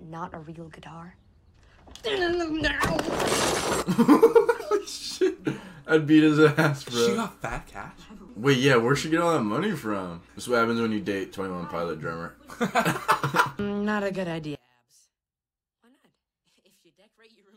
not a real guitar? Shit. I'd beat his ass, bro. She got fat cash? Wait, yeah, where'd she get all that money from? This is what happens when you date 21 Pilot Drummer. Mm, not a good idea, Abs. Why not? If you decorate your